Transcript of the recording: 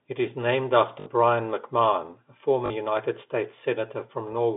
It is named after Brien McMahon, a former United States Senator from